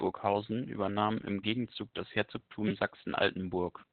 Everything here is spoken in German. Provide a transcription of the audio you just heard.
Sachsen-Hildburghausen übernahm im Gegenzug das Herzogtum Sachsen-Altenburg.